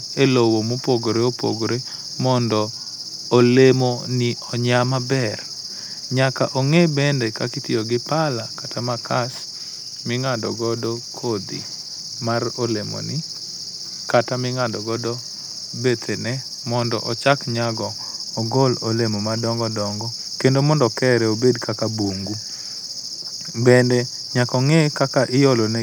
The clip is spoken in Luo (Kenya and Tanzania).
elowo mondo olemoni onya maber. Nyaka ong'e bende kaka itiyo gi pala kata makas ma ing'ado godo kodhi mar olemoni kata ma ing'ado godo bethene mondo ochak nyago ogol olemo madongo dongo mondo onyagi obed kaka bungu. Bende nyaka ong'e kaka iolo negi